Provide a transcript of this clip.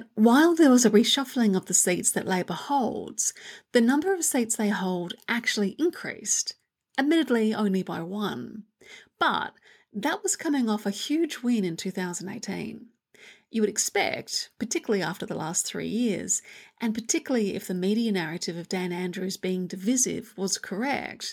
while there was a reshuffling of the seats that Labor holds, the number of seats they hold actually increased, admittedly only by one. But that was coming off a huge win in 2018 you would expect, particularly after the last three years, and particularly if the media narrative of Dan Andrews being divisive was correct,